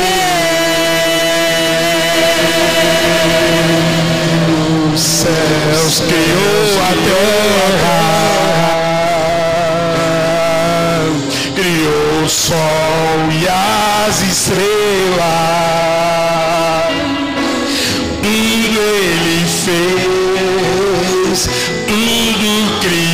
as estrelas.